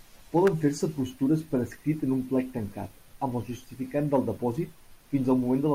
Poden fer-se postures per escrit en un plec tancat, amb el justificant del depòsit, fins al moment de